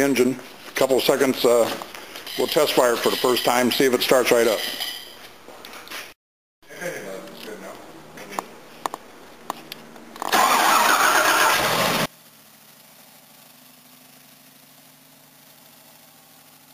engine. A couple of seconds, uh, we'll test fire it for the first time, see if it starts right up.